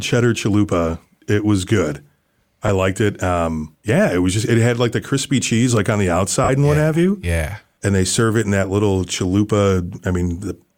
cheddar chalupa, it was good. I liked it. Um, yeah, it was just it had like the crispy cheese like on the outside and yeah, what have you. Yeah. And they serve it in that little chalupa. I mean, the,